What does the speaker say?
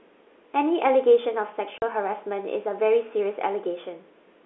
any allegation of sexual harassment is a very serious allegation